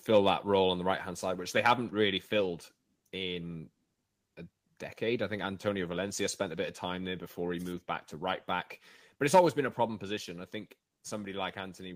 fill that role on the right hand side, which they haven't really filled in a decade. I think Antonio Valencia spent a bit of time there before he moved back to right back, but it's always been a problem position. I think somebody like Antony